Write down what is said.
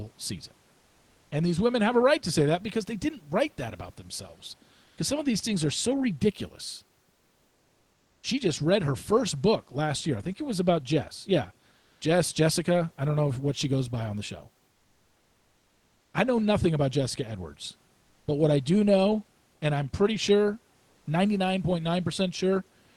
season. And these women have a right to say that because they didn't write that about themselves. Because some of these things are so ridiculous. She just read her first book last year. I think it was about Jess. Yeah. Jess, Jessica. I don't know what she goes by on the show. I know nothing about Jessica Edwards. But what I do know, and I'm pretty sure, 99.9% sure,